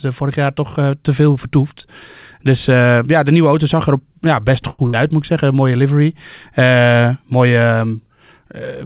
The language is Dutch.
ze vorig jaar toch te veel vertoefd. Dus ja, de nieuwe auto zag er op, ja, best goed uit, moet ik zeggen. mooie livery. mooie ehm, eh,